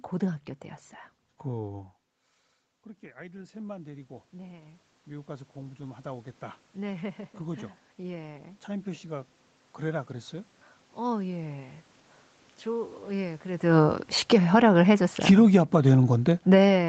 고등학교 때였어요. 그 그렇게 아이들 셋만 데리고 네. 미국 가서 공부 좀 하다 오겠다. 네. 그거죠. 예. 차인표 씨가 그래라 그랬어요? 어, 예. 조, 예, 그래도 쉽게 허락을 해줬어요. 기러기 아빠 되는 건데? 네,